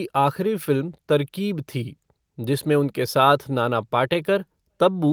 आखिरी फ़िल्म तरकीब थी, जिसमें उनके साथ नाना पाटेकर, तब्बू